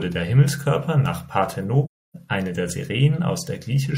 der Himmelskörper nach Parthenope, eine der Sirenen aus der griechischen